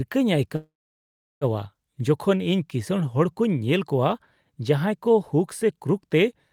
ᱦᱤᱨᱠᱷᱟᱹᱧ ᱟᱹᱭᱠᱟᱹᱣᱼᱟ ᱡᱚᱠᱷᱚᱱ ᱤᱧ ᱠᱤᱥᱟᱹᱬ ᱦᱚᱲ ᱠᱚᱧ ᱧᱮᱞ ᱠᱚᱣᱟ ᱡᱟᱦᱟᱸᱭ ᱠᱚ ᱦᱩᱠ ᱥᱮ ᱠᱨᱩᱠ ᱛᱮ